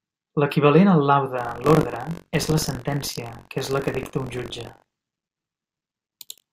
L'equivalent al laude en l'ordre és la sentència, que és la que dicta un jutge.